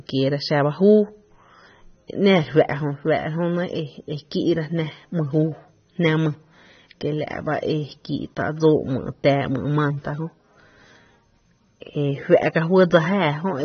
kieera, xa ba júú e ‘náá re fⱥ’ re fⱥⱥ’ra jönɇ e kii’ra jná ‘myy’ juu jná my, kiela’ ba kii’ tá’ dsóó ‘myy’ tⱥⱥ, ‘myy’ mánta jö e fⱥⱥ’ ka fy dsa jáaá jö